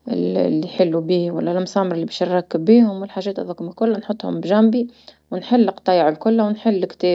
اللي يحلو بيه ولا لمسامر باش نركب بيهم والحاجات هذوك كلها نحطهم بجانبي، ونحل قطيع الكل ونحل الكتاب